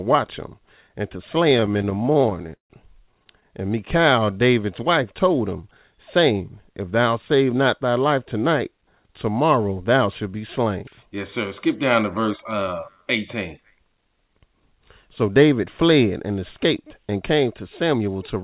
watch him and to slay him in the morning. And Michal, David's wife, told him, saying, If thou save not thy life tonight, tomorrow thou shalt be slain. Yes, sir. Skip down to verse uh, 18. So David fled and escaped and came to Samuel to